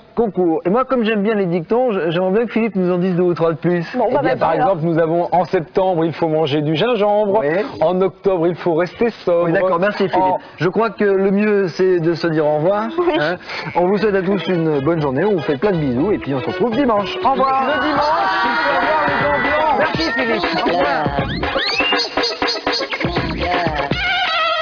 concours. Et moi, comme j'aime bien les dictons, j'aimerais bien que Philippe nous en dise deux ou trois de plus. Bah, eh par exemple, nous avons en septembre, il faut manger du gingembre. En octobre, il faut rester sobre. D'accord, merci Philippe. Je crois que le mieux, c'est de se dire au revoir. Hein. on vous souhaite à tous une bonne journée. On vous fait plein de bisous et puis on se retrouve dimanche. Au revoir. Le dimanche, les Merci Philippe. Au revoir.